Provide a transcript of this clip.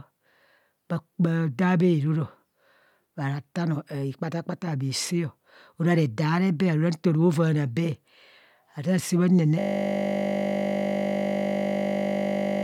bha daa bhaa rorọ bha vaa ratano, ikpatakpata, bhasaa o, ora redaa arebe nto ro vaana bee, adaa bha saa bha nene